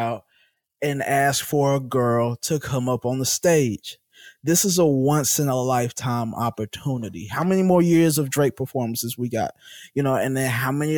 and ask for a girl to come up on the stage this is a once in a lifetime opportunity. How many more years of Drake performances we got? You know, and then how many